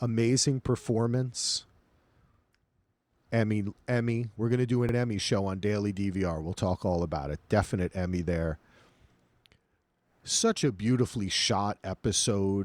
amazing performance. Emmy, Emmy. We're going to do an Emmy show on Daily DVR. We'll talk all about it. Definite Emmy there. Such a beautifully shot episode.